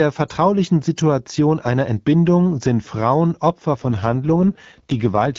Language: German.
der vertraulichen Situation einer Entbindung sind Frauen Opfer von Handlungen, die gewalttätig